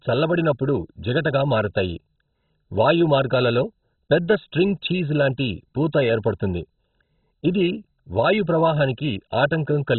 చల్లబడినప్పుడు జిగటగా మారతాయి, వాయుమార్గాలలో పెద్ద స్ట్రింగ్ చీజ్ లాంటి పూత ఏర్పడుతుంది, ఇది వాయుప్రవాహానికి ఆటంకం